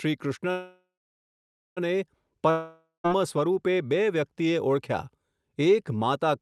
શ્રીકૃષ્ણને, બ્રહ્મ સ્વરૂપે બે વ્યક્તિએ ઓળખ્યા, એક માતા